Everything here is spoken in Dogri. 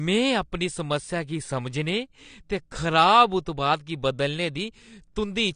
में अपनी समस्या गी समझने ते खराब उत्पाद गी बदलने दी तुंʼदी